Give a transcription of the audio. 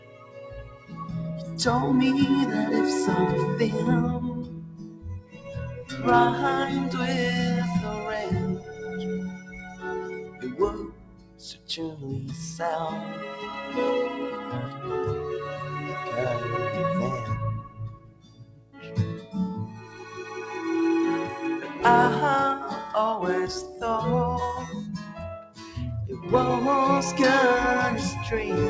told me that if something rhymed with orange, it would certainly sound.